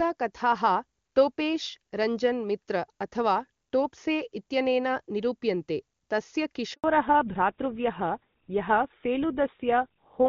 कथाः टोपेश् रञ्जन् मित्र अथवा टोप्से इत्यनेन निरूप्यन्ते, तस्य किशोरः भ्रातृव्यः, यः फेलुदस्य